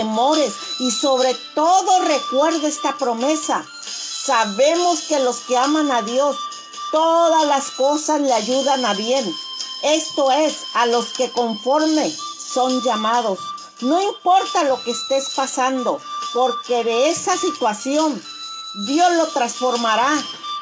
temores y sobre todo recuerda esta promesa. Sabemos que los que aman a Dios, todas las cosas le ayudan a bien. Esto es, a los que conforme son llamados. No importa lo que estés pasando, porque de esa situación Dios lo transformará